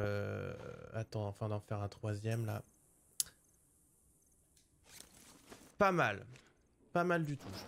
Euh... Attends, enfin d'en faire un troisième, là. Pas mal. Pas mal du tout. Je